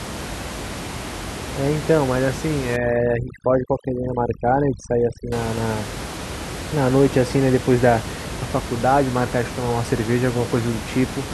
É, então, mas assim, é, a gente pode qualquer dia marcar, né? De sair assim na na- Na noite, assim, né? Depois da, da faculdade, marcar de tomar uma cerveja, alguma coisa do tipo.